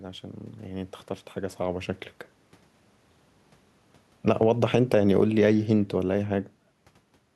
عشان يعني انت اخترت حاجة صعبة شكلك لا وضح انت يعني قول لي اي هنت ولا اي حاجة